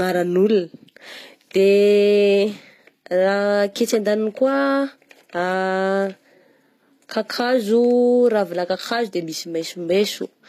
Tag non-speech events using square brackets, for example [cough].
anaran'olona de raha aketsy andaniny koa [noise] [hesitation] kakazo, ravina kakazo de misy mainsomainso,